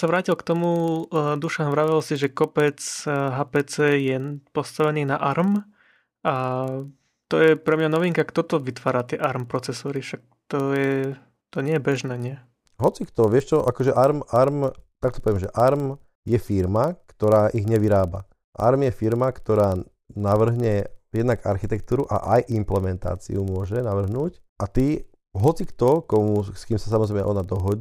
sa vrátil k tomu, eh, Dušan vravel si, že kopec HPC eh, je postavený na ARM a to je pre mňa novinka, kto to vytvára tie ARM procesory, však to je, to nie je bežné, nie? Hoci kto, vieš čo, akože ARM, ARM, tak to poviem, že ARM je firma, ktorá ich nevyrába. ARM je firma, ktorá navrhne jednak architektúru a aj implementáciu môže navrhnúť a ty hoci kto, komu, s kým sa samozrejme ona dohodne,